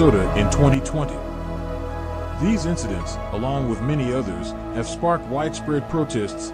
in 2020. These incidents, along with many others, have sparked widespread protests